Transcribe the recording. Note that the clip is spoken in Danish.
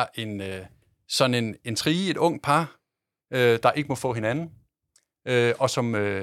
en øh, sådan en, en trige, et ung par, øh, der ikke må få hinanden, øh, og som